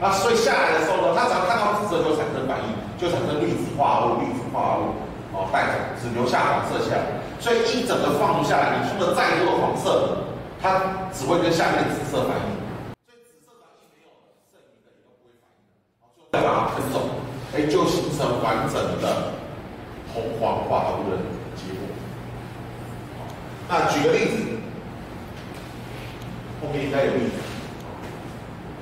那所以下来的时候呢，它只要看到紫色就产生反应，就产生氯化合物、氯化合物，哦，带走，只留下黄色下来。所以一整个放下来，你通的再多的黄色，它只会跟下面紫色反应。所以紫色的应没有了，剩余的也都不会反应了，然后最后再把它喷走，哎，就形成完整的红黄化合物的结果。那举个例子，后面应该有例子。